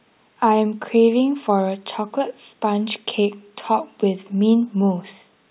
I am craving for a Chocolate Sponge Cake Topped with Mint Mousse